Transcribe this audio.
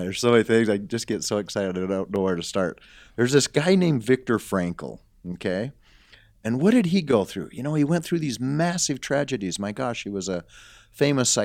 there's so many things. I just get so excited. I don't know where to start. There's this guy named Viktor Frankl. Okay. And what did he go through? You know, he went through these massive tragedies. My gosh, he was a famous